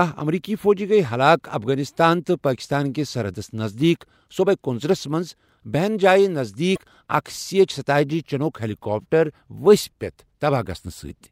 دہہ امریکی فوجی گٔیہ ہلاک افغٲنستان تہٕ پٲکستان کِس سرحدس نزدیٖک صوبہ کُنرس منٛز بہن جایہِ نزدیٖک اکھ سی ایچ ستَأجی چنوک ہیلی کاپٹر ؤسۍ پٮ۪تھ تباہ گژھنہٕ سۭتۍ